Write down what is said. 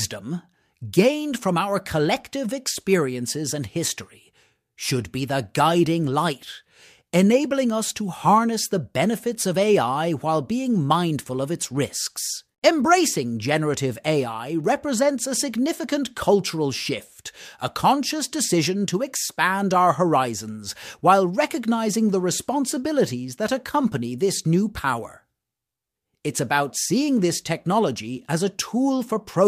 wisdom, gained from our collective experiences and history, should be the guiding light, enabling us to harness the benefits of AI while being mindful of its risks. Embracing generative AI represents a significant cultural shift, a conscious decision to expand our horizons while recognizing the responsibilities that accompany this new power. It's about seeing this technology as a tool for